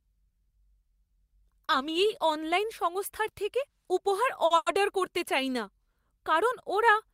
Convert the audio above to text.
আমি এই অনলাইন সংস্থার থেকে উপহার অর্ডার করতে চাই না কারণ ওরা